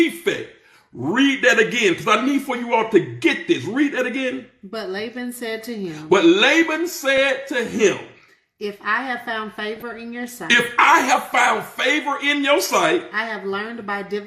effect. Read that again, because I need for you all to get this. Read that again. But Laban said to him. But Laban said to him. If I have found favor in your sight. If I have found favor in your sight. I have learned by